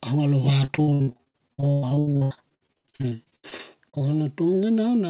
aunga lo vatonono oh au va em. Konga na tomung ena